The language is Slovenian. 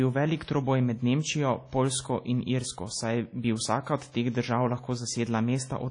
bil veliki troboj med Nemčijo, Poljsko in Irsko, saj bi vsaka od teh držav lahko zasedla mesta